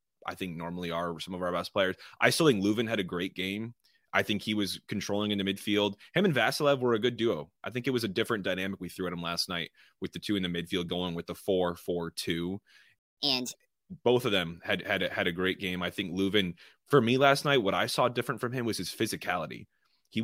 I think normally are some of our best players. I still think Löwen had a great game. I think he was controlling in the midfield. Him and Vassilev were a good duo. I think it was a different dynamic we threw at him last night with the two in the midfield going with the four four two, and both of them had had had a great game. I think Löwen for me last night, what I saw different from him was his physicality. He